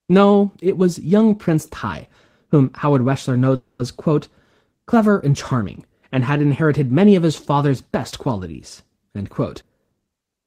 No, it was young Prince Tai, whom Howard Weschler notes was, quote, clever and charming, and had inherited many of his father's best qualities,